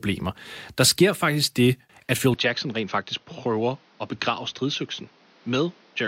problemer. Der sker faktisk det, at Phil Jackson rent faktisk prøver at begrave stridsøksen med Jerry